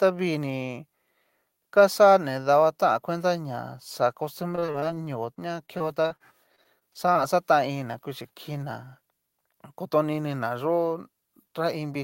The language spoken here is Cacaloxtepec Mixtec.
ta vini kaxa ni davá tán cuenta ñá xa costumbre nguan ñóo ñá keo tá xajan xataini ná kuxhikina kotoniná yó'o, nra iin